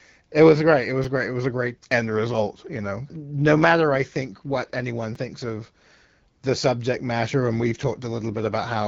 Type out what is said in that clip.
It was great. It was great. It was a great end result, you know. No matter, I think, what anyone thinks of the subject matter, and we've talked a little bit about how